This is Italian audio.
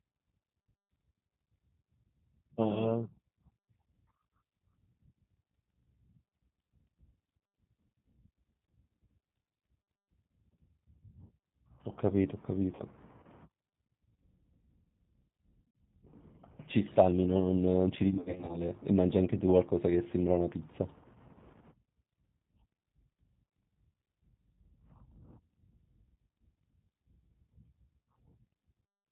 Ah. Ho capito, ho capito. Ci sta almeno, non ci rimani male. E mangi anche tu qualcosa che sembra una pizza.